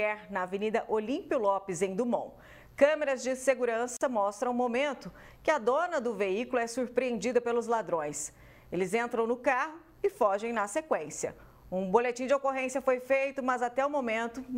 na Avenida Olímpio Lopes, em Dumont. Câmeras de segurança mostram o momento que a dona do veículo é surpreendida pelos ladrões. Eles entram no carro e fogem na sequência. Um boletim de ocorrência foi feito, mas até o momento